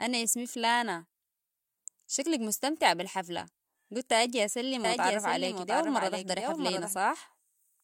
أنا اسمي فلانا شكلك مستمتع بالحفلة قلت أجي أسلم وتعرف عليك دي أول مرة تحضري حفله صاح؟